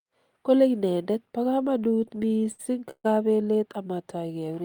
Kole inendet pa kamanut missing kapelet amataike